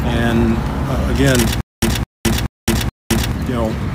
And again, you know,